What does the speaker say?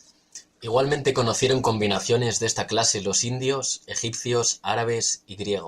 Igualmente conocieron combinaciones de esta clase los indios, egipcios, árabes y griegos.